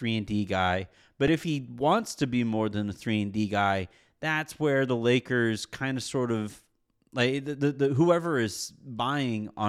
3 and D guy. But if he wants to be more than a 3 and D guy, that's where the Lakers kind of sort of like the, the, the whoever is buying on